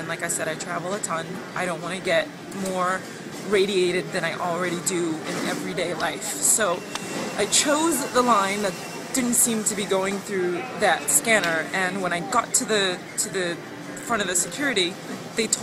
and like I said I travel a ton I don't want to get more radiated than I already do in everyday life. So I chose the line that didn't seem to be going through that scanner and when I got to the to the front of the security they told